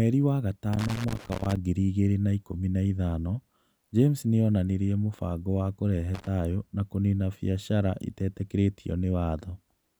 wa gatano mwaka wa ngiri igĩrĩ na ikũmi na ithano, James nĩ onanirie mũbango wa kũrehe thayũ na kũniina biacaraitetĩkĩrĩtio nĩ watho